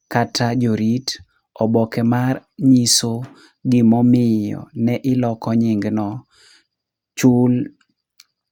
kata jorit, oboke manyiso gimomiyo ne iloko nyingno. Chul